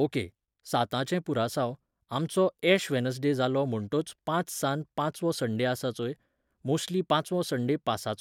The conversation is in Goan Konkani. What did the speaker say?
ओके, साताचें पुरासांव, आमचो एश वेनसडे जालो म्होण्टोच पांच सान्न पांचवो संडे आसता चोय, मोस्ट्ली पांचवो संडे पासाचो